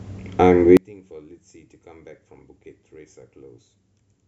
I am waiting for Litzy to come back from Bukit Teresa Close